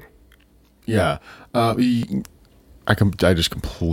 yeah uh, I com- I just completely